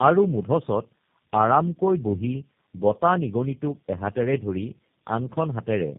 আৰু মূধচত আৰামকৈ বহি বতা নিগনিটোক এহাতেৰে ধৰি আনখন হাতেৰে